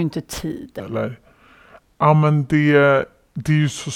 inte tid, eller ja men det, det är ju så